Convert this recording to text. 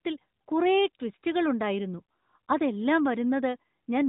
കുറെ ട്വിസ്റ്റുകൾ ഉണ്ടായിരുന്നു! അതെല്ലാം വരുന്നത് ഞാൻ